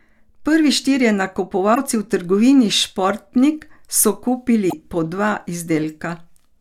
Prvi štirje nakupovalci v trgovini Športnik so kupili po dva izdelka.